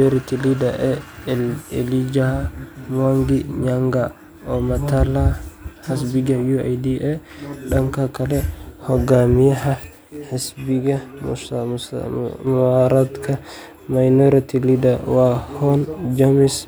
majority leader Hon. Elijah Mwangi Nyaga oo matala xisbiga UDA. Dhanka kale, hogaamiyaha xisbiga mucaaradka minority leader waa Hon. James